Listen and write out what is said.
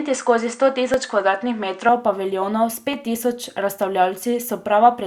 skozi sto tisoč kvadratnih metrov paviljonov s pet tisoč razstavljavci so prava